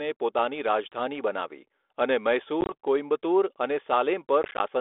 પોતાની રાજધાની બનાવી અને મૈસુર, કોઇમ્બતુર અને સાલેમ પર શાસન